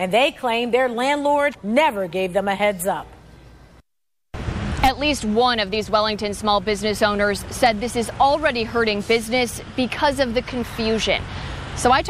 and they claim their landlord never gave them a heads up least one of these Wellington small business owners said this is already hurting business because of the confusion. So I